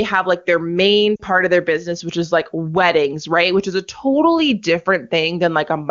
have like their main part of their business, which is like weddings, right? Which is a totally different thing than like a